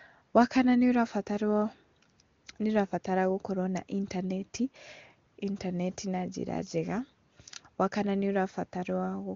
wa kana, nĩ ũrabatarwo, nĩ ũrabatara gũkorwo na intaneti, intaneti na njĩra njega, wa kana, nĩ ũrabatarwo,